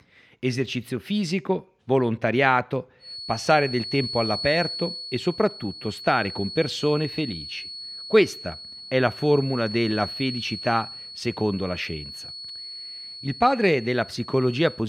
esercizio fisico, volontariato, passare del tempo all'aperto e soprattutto stare con persone felici. Questa è la formula della felicità secondo la scienza. Il padre della psicologia